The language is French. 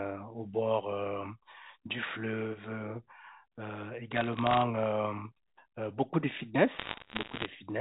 euh, au bord euh, du fleuve, euh, euh, également euh, euh, beaucoup de fitness, beaucoup de fitness.